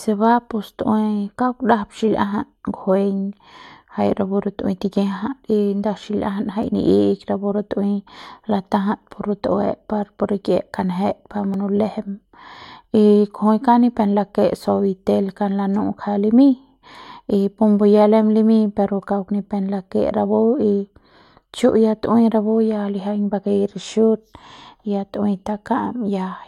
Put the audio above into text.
se ba pus tu'ui kauk ndajap xil'iajat nguejeiñ jai rapu re tu'ui tikia'jat y nda xil'iajat jai ni'ikj rapu re tu'ui lata'jat pu rut'ue par pu rik'ie kanjet par munulejem y kujui kauk ni pep lake suavitel kauk ni pep lanu'u ja limiñ y pumbu ya lem limiñ pero kauk ni pep lake rapu y chu' ya tu'ui rapu ya lijiaiñ bakei rapu re xut y ya tu'u takam ya